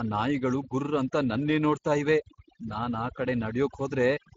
ನಾಯಿಗಳು ಗುರ್ರ್ ಅಂತ ನನ್ನೇ ನೋಡ್ತಾ ಇವೆ. ನಾನ್ ಆ ಕಡೆ ನಡ್ಯೋಕ್ ಹೋದ್ರೆ